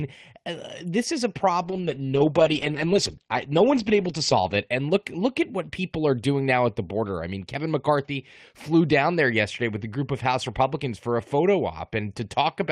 uh, this is a problem that nobody and and listen, I, no one's been able to solve it. And look look at what people are doing now at the border. I mean, Kevin McCarthy flew down there yesterday with a group of House Republicans for a photo op and to talk